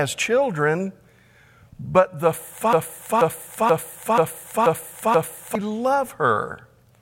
children, but the father love her.